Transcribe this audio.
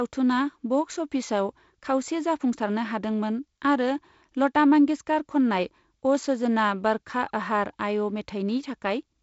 सावथुना बक्स अफिसआव खावसे जाफुंसारनो हादोंमोन आरो लता मंगेशकार खननाय अ' सजना बरखा बहार आइ' मेथाइनि थाखाय